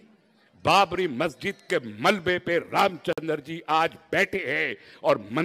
बाबरी मस्जिद के मलबे पे रामचंद्र जी आज बैठे हैं और